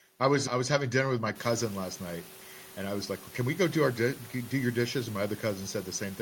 I was, I was having dinner with my cousin last night and I was like, can we go do our, di- do your dishes? And my other cousin said the same